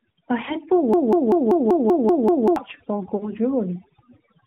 a handful were overcharged for gold jewellery